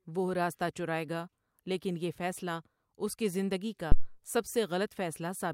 وہ راستہ چرائے گا لیکن یہ فیصلہ اُسکی زندگی کا سب سے غلط فیصلہ